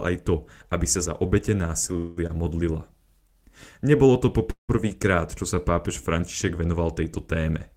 aj to, aby sa za obete násilia modlila. Nebolo to poprvýkrát, čo sa pápež František venoval tejto téme.